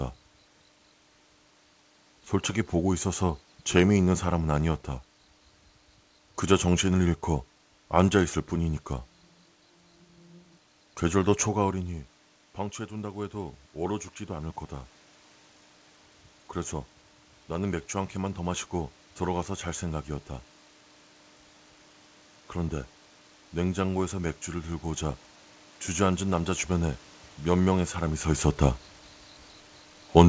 솔직히 보고 있어서 재미있는 사람은 아니었다. 그저 정신을 잃고 앉아 있을 뿐이니까. 계절도 초가을이니 방치해둔다고 해도 얼어 죽지도 않을 거다. 그래서 나는 맥주 한 캔만 더 마시고 들어가서 잘 생각이었다. 그런데 냉장고에서 맥주를 들고 오자 주저앉은 남자 주변에 몇 명의 사람이 서 있었다. 언뜻